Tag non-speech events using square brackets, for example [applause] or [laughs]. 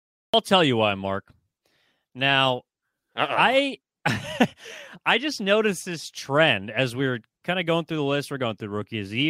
I'll tell you why, Marc. Now, Uh-oh. I [laughs] I just noticed this trend as we were kind of going through the list. We're going through rookies of the